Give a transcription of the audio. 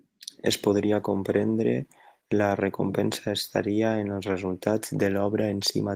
Es podria comprendre, la recompensa estaria en els resultats de l'obra en si